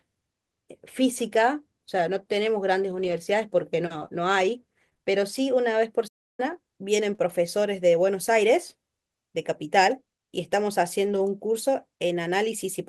física, o sea, no tenemos grandes universidades porque no, no hay, pero sí una vez por semana vienen profesores de Buenos Aires de Capital y estamos haciendo un curso en análisis y